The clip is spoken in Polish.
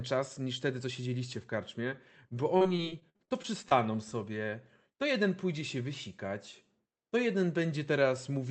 czas niż wtedy, co siedzieliście w karczmie, bo oni to przystaną sobie, to jeden pójdzie się wysikać, to jeden będzie teraz mówił,